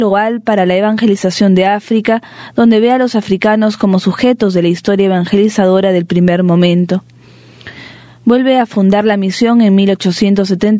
global para la evangelización de África, donde ve a los africanos como sujetos de la historia evangelizadora del primer momento. Vuelve a fundar la misión en 1872